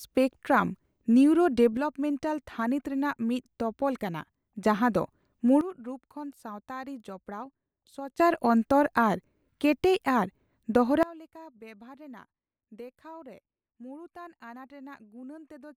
spectrum neurodevelopmental ᱛᱷᱟᱹᱱᱤᱛ ᱨᱮᱱᱟᱜ ᱢᱤᱫ ᱛᱚᱯᱚᱞ ᱠᱟᱱᱟ ᱡᱟᱦᱟᱸ ᱫᱚ ᱢᱩᱬᱩᱫ ᱨᱩᱯ ᱠᱷᱚᱱ ᱥᱟᱣᱛᱟᱹᱨᱤ ᱡᱚᱯᱲᱟᱣ, ᱥᱚᱸᱪᱟᱨ ᱚᱱᱛᱚᱨ ᱟᱨ ᱠᱮᱴᱮᱡᱽ ᱟᱨ ᱫᱚᱦᱚᱨᱟᱣ ᱞᱮᱠᱟ ᱵᱮᱵᱷᱟᱨ ᱨᱮᱱᱟᱜ ᱫᱮᱠᱷᱟᱶ ᱨᱮ ᱢᱩᱬᱩᱛᱟᱱ ᱟᱱᱟᱴ ᱨᱮᱱᱟᱜ ᱜᱩᱱᱟᱹᱱ ᱛᱮᱫ